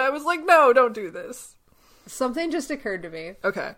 I was like, "No, don't do this." Something just occurred to me. Okay.